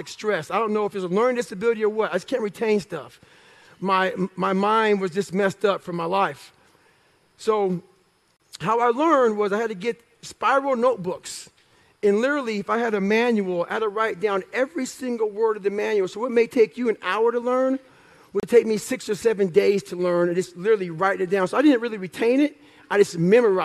stress. I don't know if it's a learning disability or what. I just can't retain stuff. My, my mind was just messed up from my life. So how I learned was I had to get spiral notebooks and literally, if I had a manual, I had to write down every single word of the manual. So what may take you an hour to learn would take me six or seven days to learn and just literally write it down. So I didn't really retain it. I just memorized